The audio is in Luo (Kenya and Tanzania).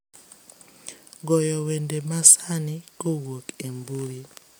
goyo wende masani kowuok e mbui